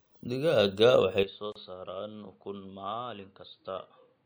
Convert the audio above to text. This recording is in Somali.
Digaagga waxay soo saaraan ukun maalin kasta.